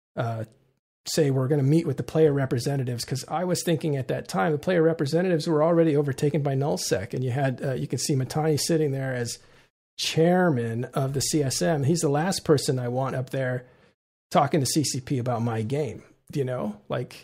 uh, say we're going to meet with the player representatives because I was thinking at that time the player representatives were already overtaken by nullsec, and you had uh, you can see Mittani sitting there as chairman of the CSM. He's the last person I want up there talking to CCP about my game. You know, like